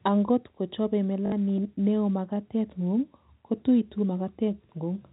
angot ko chobei melanin neo makatet ngung, kotuitu makatet ngung